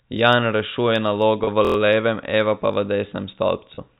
Jan rešuje nalogo v levem, Eva pa v desnem stolpcu.